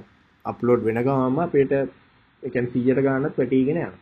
upload වෙනගමම අපේට එකන් සීජට ගන්නත් වැටීගෙන